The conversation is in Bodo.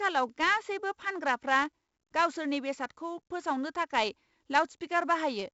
गासैबो फानग्राफ्रा गावसोरनि बेसादखौ फोसावनो थाखाय लाउडस्पीकार बाहायो